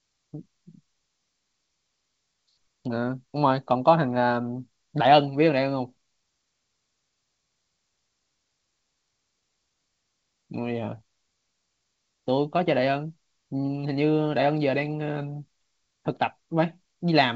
Ờ, đúng rồi còn có thằng ờ, Đại Ân biết thằng Đại Ân không Ôi, ờ, tôi có chơi Đại Ân Ừ, hình như Đại Ân giờ đang ờ, thực tập mấy đi làm